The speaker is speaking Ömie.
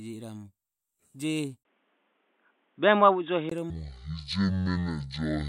i ramu je vemu vavu e jo heromo hijo mene jo